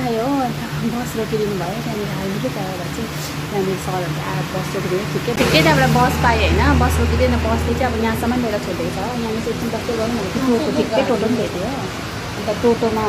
आयो हो अन्त बस रोकिदिनु भयो त्यहाँनिर आइदियो त्यहाँबाट चाहिँ त्यहाँनिर सरहरूले आएर बस रोकिदियो ठिकै ठिकै त्यहाँबाट बस पाएँ होइन बस रोकिँदैन बसले चाहिँ अब यहाँसम्म लिएर छोडेको छ यहाँनिर चाहिँ एकछिन कस्तो गरौँ भनेको ठिक्कै टोटो पनि भेट्यो हो अन्त टोटोमा